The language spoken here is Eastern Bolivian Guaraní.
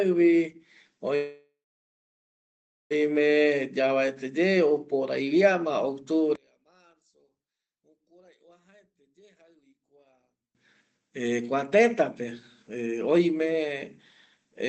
vae oime uajaete jaivi oime oime yavaete ye oporaviama octubre a marzo oime ˂hesitation˃